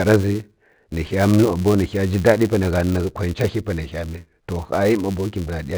gara zi nə ghə mi ma bow nə gha jiɗaɗi punə gha ni kwa ncha ghə panə ghə ni so hayi ma bow kibi na ɗayi